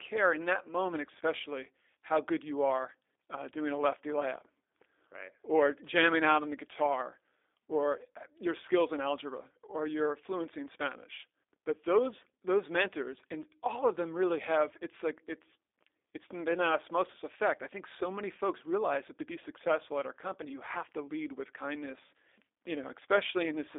care in that moment, especially how good you are uh, doing a lefty lap, right, or jamming out on the guitar or uh, your skills in algebra or your fluency in Spanish. But those those mentors and all of them really have it's like it's it's been an osmosis effect. I think so many folks realize that to be successful at our company, you have to lead with kindness, you know, especially in this